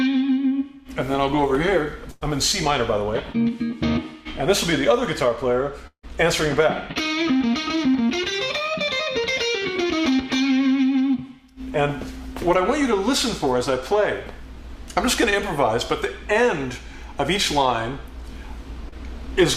I'll go over here. I'm in C minor, by the way. And this will be the other guitar player answering back. And what I want you to listen for as I play, I'm just going to improvise, but the end of each line is